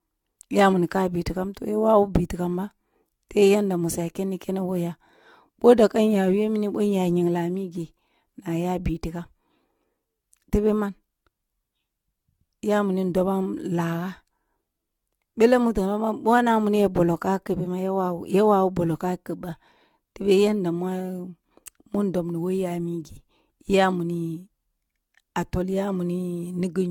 ya wuni ka bitigam toh ya wawu bitigam ba the yanda mu su ken kene wogh ya, boh daga inya yuwe mini boh inya nyigh a migi na aya bitigam tebeh man? Ya wuni ndobam lagha bele mudona boh a nay a bollo ka kabeh ma ya wawu yaw au bolloh ka kebh ba tebe yanda ma mun bobni wo ya a migi ya wuni a tolya ya wuni ni gin